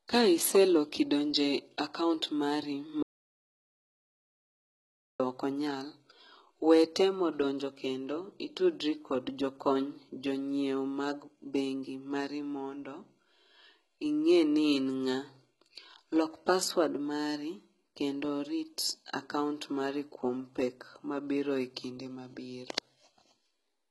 Ka iseloki donje akaont mari okonyal, we temo donjo kendo itudri kod jokony, jonyiewo mag bengi mari mondo ing'e ni in ng'a. Lok paswad mari kendo rit akaont mari kuom pek mabiro e kinde ma biro.